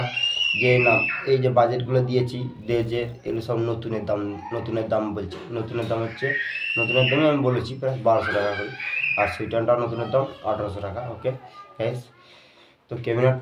যে না এই যে বাজেটগুলো দিয়েছি যে এগুলো সব নতুনের দাম নতুনের দাম বলছে নতুনের দাম হচ্ছে নতুনের দামে আমি বলেছি প্রায় বারোশো টাকা করে আর সুইটারটা নতুনের দাম আঠারোশো টাকা ওকে গাইস তো ক্যাবিনেটটা